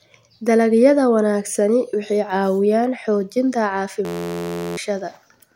Dalagyada wanaagsani waxay caawiyaan xoojinta caafimaadka bulshada.